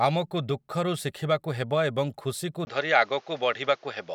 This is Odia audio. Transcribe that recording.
ଆମକୁ ଦୁଃଖରୁ ଶିଖିବାକୁ ହେବ ଏବଂ ଖୁସିକୁ ଧରି ଆଗକୁ ବଢ଼ିବାକୁ ହେବ ।